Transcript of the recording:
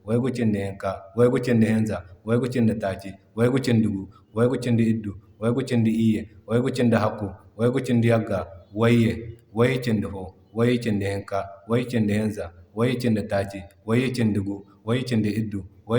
wayguu kinde hinka, wayguu kinde hinza, wayguu kinde taaki, wayguu kinde guu, wayguu kinde iddu, wayguu kinde iiye, wayguu kinde hakku, wayguu kinde yagga, waydu. Waydu kinde fo, waydu kinde hinka, waydu kinde hinza, waydu kinde taaki, waydu kinde guu, waydu kinde iddu, waydu